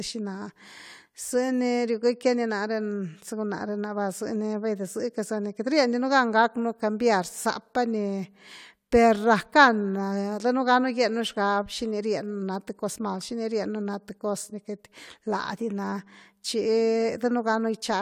xina ah zë ni riugëckiani na, según nare na va, baide zë casa ni, queity riendiu gan gacknu cambiar zapa ni, per rackan danuganu gieñnu xgab xini rieñnu na th cos mal, xini rieñnu na th cos ni queity ládi na chi danuganu gichagnu